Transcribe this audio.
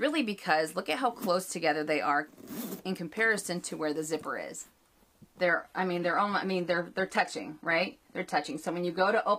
really because look at how close together they are in comparison to where the zipper is they're I mean they're almost I mean they're they're touching right they're touching so when you go to open